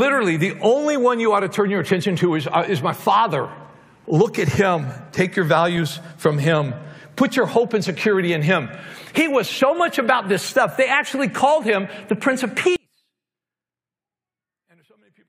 literally, the only one you ought to turn your attention to is, uh, is my father. Look at him. Take your values from him. Put your hope and security in him. He was so much about this stuff, they actually called him the Prince of Peace. people